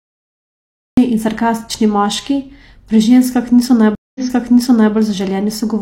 in sarkastični moški pri ženskah niso najbolj zaželeni